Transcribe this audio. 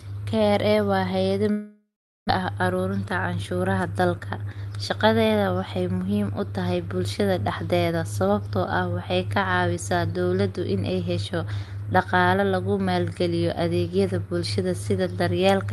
kra waa hayad ah aruurinta canshuraha dalka, shaqadeeyda waxeey muhiim utahay bulshada dexdeeda sababta oo ah waxeey ka cawisa dowlada inaay hesho daqaala lagu maal galiyo adeegyada bulshada sida daryeelka